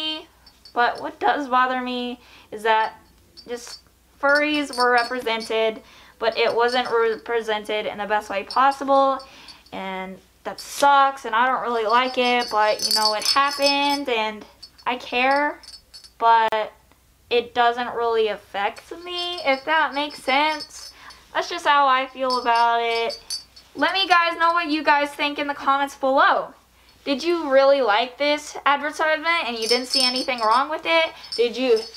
me. But what does bother me is that just furries were represented, but it wasn't represented in the best way possible. And that sucks, and I don't really like it, but you know, it happened, and I care, but it doesn't really affect me, if that makes sense. That's just how I feel about it. Let me guys know what you guys think in the comments below. Did you really like this advertisement and you didn't see anything wrong with it? Did you